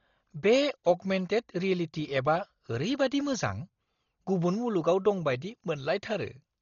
बे augmented reality एपआ ओरैबायदि मोजां! गुबुन मुलुगआव दं बायदि मोनलायथारो!